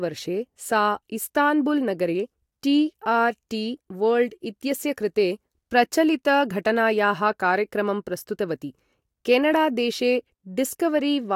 वर्षे सा इस्तान्बुल् नगरे टी.आर्.टी.वर्ल्ड् इत्यस्य कृते प्रचलितघटनायाः कार्यक्रमं प्रस्तुतवती, केनाडादेशे डिस्कवरी